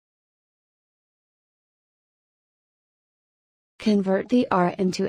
convert the r into